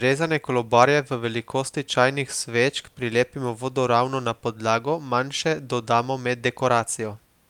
Izrezane kolobarje v velikosti čajnih svečk prilepimo vodoravno na podlago, manjše dodamo med dekoracijo.